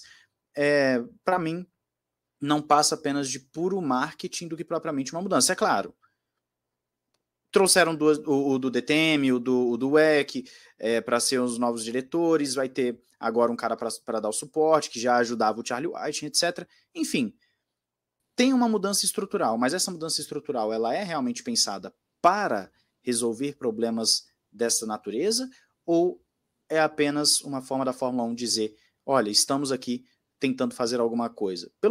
é, para mim não passa apenas de puro marketing do que propriamente uma mudança. É claro, trouxeram duas, o, o, do DTM, o do, o do WEC, é, para ser os novos diretores, vai ter agora um cara para dar o suporte, que já ajudava o Charlie White, etc. Enfim, tem uma mudança estrutural, mas essa mudança estrutural ela é realmente pensada para resolver problemas dessa natureza? Ou é apenas uma forma da Fórmula 1 dizer: olha, estamos aqui tentando fazer alguma coisa? Pelo